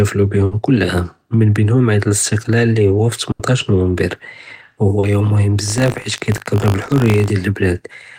בִיהֶם כֻּל עָאם מִן בִּינְתְהֶם עֵיד אל-אִסְתִקְלַאל לִי הוּא פִי תְּמְנַעַש נוֹבֶמבּר וְהוּוַא יוֹם מְهِם בְּזַّاف חִית קִידְזַכּרְנָא בַּחֲרִיַה דְיַאל אל-בְּלָד,